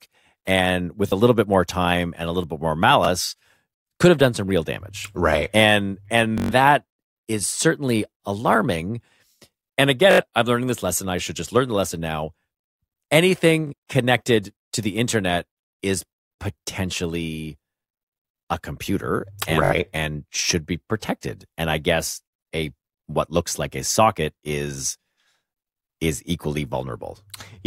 and with a little bit more time and a little bit more malice, could have done some real damage. Right. And and that is certainly alarming. And again, I'm learning this lesson. I should just learn the lesson now. Anything connected to the internet is potentially a computer and, right. and should be protected. And I guess a what looks like a socket is is equally vulnerable.